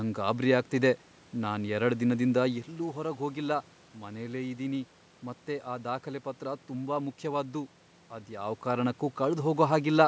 ನಂಗ್ ಗಾಬ್ರಿ ಆಗ್ತಿದೆ, ನಾನ್ ಎರಡ್ ದಿನದಿಂದ ಎಲ್ಲೂ ಹೊರಗ್ ಹೋಗಿಲ್ಲ, ಮನೆಲೇ ಇದೀನಿ, ಮತ್ತೆ ಆ ದಾಖಲೆಪತ್ರ ತುಂಬಾ ಮುಖ್ಯವಾದ್ದು, ಅದ್ ಯಾವ್ ಕಾರಣಕ್ಕೂ ಕಳ್ದ್ಹೋಗೋಹಾಗಿಲ್ಲ!